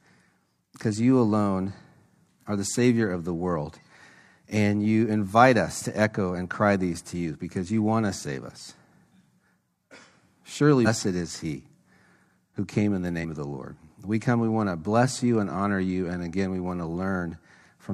because you alone are the Savior of the world. And you invite us to echo and cry these to you because you want to save us. Surely blessed is he who came in the name of the Lord. We come, we want to bless you and honor you. And again, we want to learn from